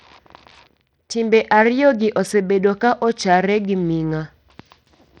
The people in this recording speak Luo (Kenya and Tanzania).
Timbe ariyo gi osebedo ka ochare gi minga.